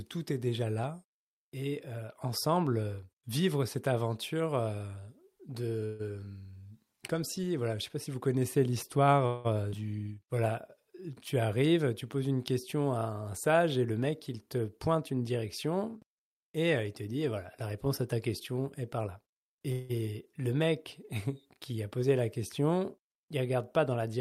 tout est déjà là, et ensemble vivre cette aventure euh, de comme si voilà, je sais pas si vous connaissez l'histoire euh, du voilà, tu arrives, tu poses une question à un sage et le mec il te pointe une direction et euh, il te dit voilà, la réponse à ta question est par là. Et le mec qui a posé la question, il regarde pas dans la